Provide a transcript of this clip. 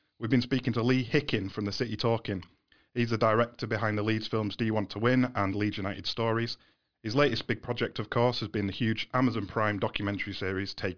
We've been speaking to Lee Hicken from The City Talking. He's the director behind the Leeds films Do You Want to Win and Leeds United Stories. His latest big project, of course, has been the huge Amazon Prime documentary series Take